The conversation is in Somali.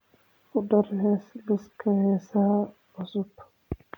ku dar hees liiska heesaha cusub